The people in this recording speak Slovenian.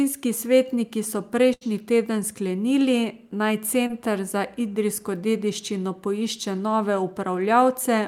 svetniki so prejšnji teden sklenili, naj Center za idrijsko dediščino poišče nove upravljavce